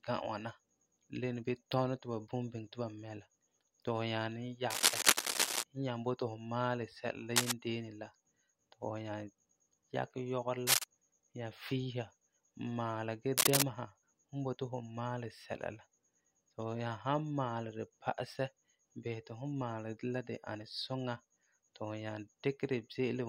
ga ŋwana leni bii tɔnɔ ti ba bum biŋe ti ba mɛ la, ti fu nyaa yakɛ yɔgerɔ la, nyaa fiisa, maala gee dɛmesera fum boti fu maalɛ sɛla la, ti fu nyaa san maalɛ di ba'asɛ, bisɛ ti fum maalɛ di la di ani suŋa ti fu nyaa dikɛ di ze'ele